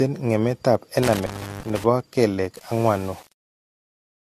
ng'emetap po kelek ang'wanu.